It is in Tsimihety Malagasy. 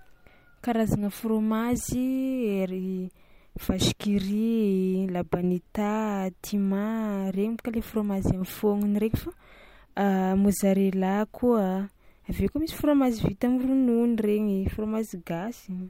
Karazagna frômazy: ery vache qui rit, labanita, teama, regny boka le frômazy am'fôgnony reky fao, mozzarella koa, avy eo koa misy frômazy vita am'ronono regny, frômazy gasy.